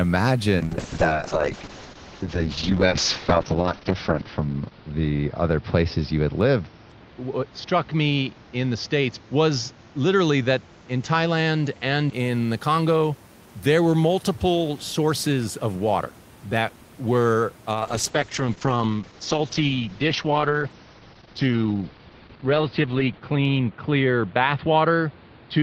imagine that like the US felt a lot different from the other places you had lived. What uh, struck me in the States was literally that in Thailand and in the Congo, there were multiple sources of water that were uh, a spectrum from salty dishwater to relatively clean, clear bath water